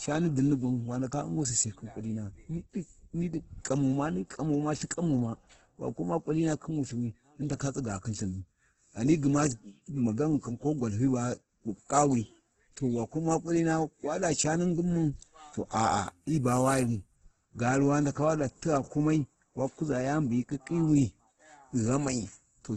﻿Cani dinni gwan wa ndaka U’mmusi Sai khin ƙulina ɗin ni ɗi niɗi ƙamu ma Lthikamu ma wa ku U’mma ƙulini khin Wulthu wi, hyin ndaka tsiga khin Lthinu, ghani gma magan ko gwalfi ba bu ƙiƙƙiwi, to waku U'ma ƙulina, wa ɗa va cani ngin mun, to a,a, hyi ba wayu gali wa ndaka waɗa tigha kumai, wa kuʒa yani bu hyi ƙiƙƙiwi ɗi ghamai to